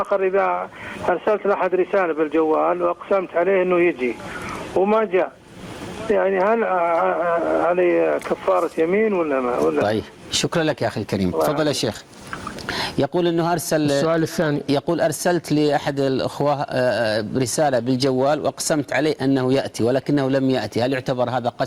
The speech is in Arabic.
الآخر إذا أرسلت لأحد رسالة بالجوال وأقسمت عليه أنه يجي وما جاء يعني هل علي كفارة يمين ولا ما ولا طيب شكرا لك يا أخي الكريم تفضل يا شيخ يقول انه ارسل السؤال الثاني يقول ارسلت لاحد الاخوه رساله بالجوال واقسمت عليه انه ياتي ولكنه لم ياتي، هل يعتبر هذا